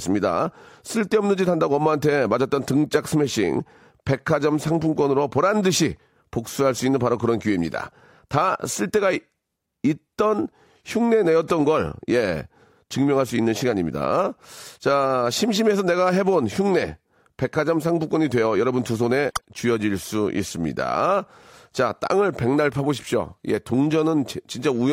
되겠습니다. 쓸데없는 짓 한다고 엄마한테 맞았던 등짝 스매싱. 백화점 상품권으로 보란 듯이 복수할 수 있는 바로 그런 기회입니다. 다 쓸데가 있던 흉내 내었던 걸, 예. 증명할 수 있는 시간입니다. 자, 심심해서 내가 해본 흉내. 백화점 상품권이 되어 여러분 두 손에 쥐어질 수 있습니다. 자, 땅을 백날 파보십시오. 예, 동전은 지, 진짜